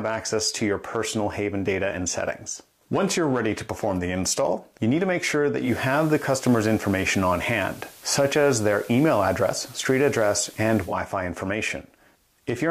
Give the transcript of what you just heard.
access to your personal Haven data and settings. Once you're ready to perform the install, you need to make sure that you have the customer's information on hand, such as their email address, street address, and Wi-Fi information. If you're